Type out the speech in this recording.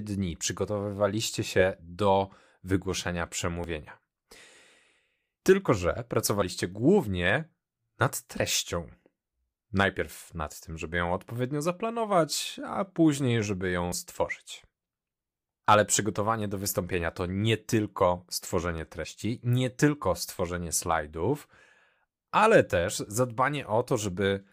dni przygotowywaliście się do wygłoszenia przemówienia. Tylko, że pracowaliście głównie nad treścią. Najpierw nad tym, żeby ją odpowiednio zaplanować, a później, żeby ją stworzyć. Ale przygotowanie do wystąpienia to nie tylko stworzenie treści, nie tylko stworzenie slajdów, ale też zadbanie o to, żeby